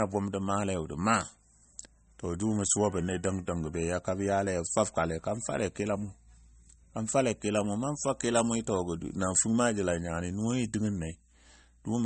a bʊm ja maale jə maa. To dʊʊmɔ suwan bən dəng dəng gə beka bə yale yabɔ fabkale kan fale kilamɔ, ka fale kilamɔ, nan fa kilamɔi to gə namfəng maa jəl a nyani nuwoni dəngle. Dʊʊmɔ